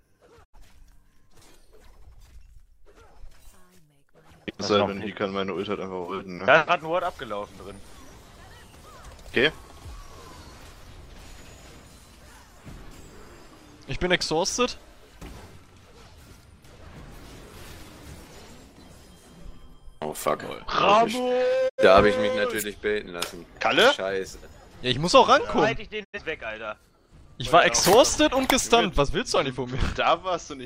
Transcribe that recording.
Sein, wenn ich kann meine Ult halt einfach ulten, ne? Da hat ein Ward abgelaufen drin. Okay. Ich bin exhausted. Oh fuck. Bravo! Da habe ich mich natürlich beten lassen. Kalle? Scheiße. Ja, ich muss auch rankommen. Halte ich den weg, Alter. Ich war exhausted und gestunt. Was willst du eigentlich von mir? Da warst du nicht